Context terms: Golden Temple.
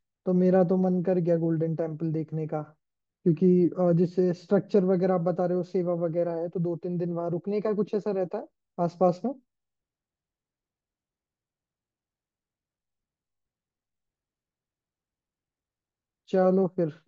तो मेरा तो मन कर गया गोल्डन टेम्पल देखने का क्योंकि अ, जैसे स्ट्रक्चर वगैरह आप बता रहे हो सेवा वगैरह है तो दो तीन दिन वहां रुकने का कुछ ऐसा रहता है आसपास में चलो फिर